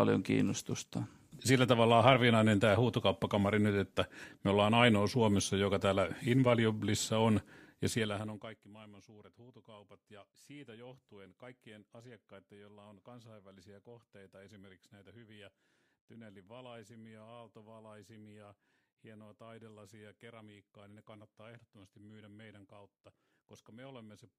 paljon kiinnostusta sillä tavalla on harvinainen tämä huutokauppakamari nyt, että me ollaan ainoa Suomessa, joka täällä Invaluablissa on, ja siellähän on kaikki maailman suuret huutokaupat, ja siitä johtuen kaikkien asiakkaiden, joilla on kansainvälisiä kohteita, esimerkiksi näitä hyviä Tynellin valaisimia, aaltovalaisimia, hienoa taidelasia, keramiikkaa, niin ne kannattaa ehdottomasti myydä meidän kautta, koska me olemme se